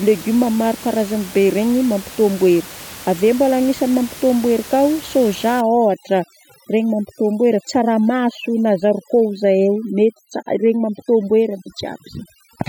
Légume maro karazagny be regny mampitombo hery. Ave mbola agnisan'ny mampitombo hery koa soja ohatra. Regny mampitombo hery. Tsaramaso na zarikô hoy zahay, mety tsara- regny mampitombo hery ampy jiaby zegny.